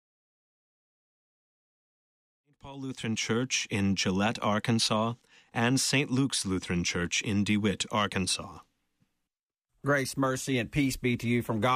welcome Pastor Chad Phillip from St. Paul Lutheran Church in Gillett, Arkansas, and St. Luke's Lutheran Church in DeWitt, Arkansas. Grace, mercy, and peace be to you from God